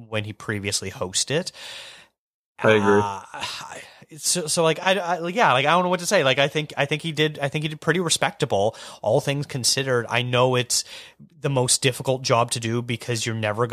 when he previously hosted. I agree. Uh, so, so like I, I yeah like I don't know what to say like I think I think he did I think he did pretty respectable all things considered I know it's the most difficult job to do because you're never